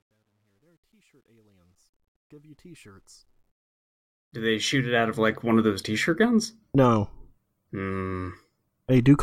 that in here. There are T-shirt aliens. Give you T-shirts. Do they shoot it out of like one of those T-shirt guns? No. Hmm. They do